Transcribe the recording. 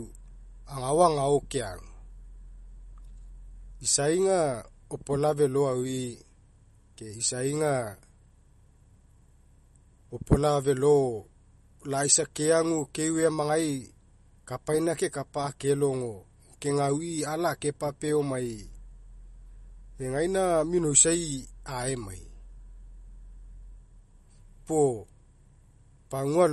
agao agao keagu isai aga opola felo aui ke isai aga opola felo lai isa keagu kene amagai kapaina akekapa aberogo ke gaui ala akepapea omai egaina minoisai aemai gapuo pagua